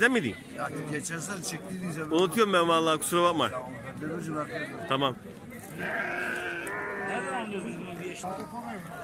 miydin? Ya geçen sene çektiydiniz. Unutuyorum ben vallahi kusura bakma. Tamam. merkezden. Tamam. Nereden anlıyorsunuz bunu bir yaşında?